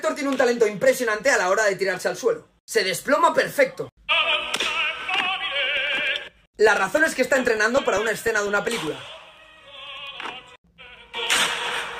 actor tiene un talento impresionante a la hora de tirarse al suelo. Se desploma perfecto. La razón es que está entrenando para una escena de una película.